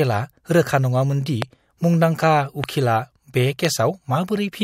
रोखा नङामोन दि मुंदांखा उखिलआ बे केसाव माबोरै